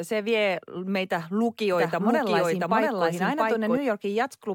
se vie meitä lukijoita monenlaisiin paikkoihin, aina tuonne New Yorkin